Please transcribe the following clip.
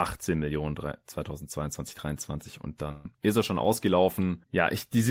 18 Millionen 2022, 23 und dann ist er schon ausgelaufen. Ja, ich, die